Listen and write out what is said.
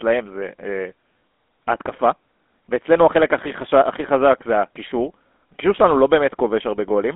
אצלהם זה אה, ההתקפה, אה, ואצלנו החלק הכי, חש... הכי חזק זה הקישור. הקישור שלנו לא באמת כובש הרבה גולים,